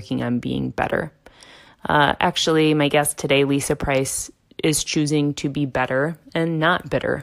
working on being better. Uh, actually, my guest today, Lisa Price, is choosing to be better and not bitter.